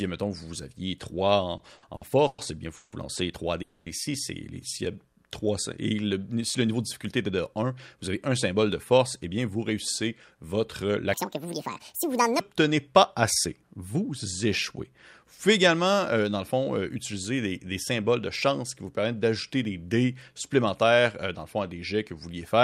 mettons, vous aviez 3 en, force, et eh bien vous lancez 3 D6 et les, si et si le niveau de difficulté était de 1, vous avez un symbole de force, et eh bien vous réussissez votre euh, l'action que vous vouliez faire. Si vous n'en obtenez pas assez, vous échouez. Vous pouvez également, euh, dans le fond, euh, utiliser des, symboles de chance qui vous permettent d'ajouter des dés supplémentaires, euh, dans le fond, à des jets que vous vouliez faire.